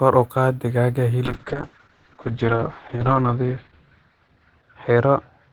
Kor u qaad digaaga hilibka ku jira xiroo